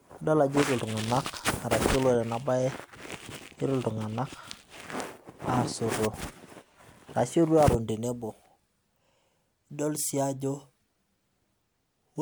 adolo ejoto iltunganak aigulunore enabaye ore iltungana aasoto ashu eponu atoni tenebo, idol sii ajo